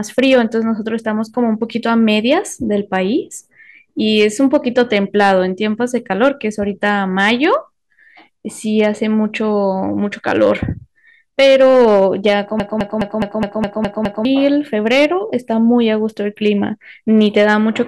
más frío. Entonces nosotros estamos como un poquito a medias del país y es un poquito templado en tiempos de calor, que es ahorita mayo, sí hace mucho, mucho calor. Pero ya como abril, febrero, está muy a gusto el clima. Ni te da mucho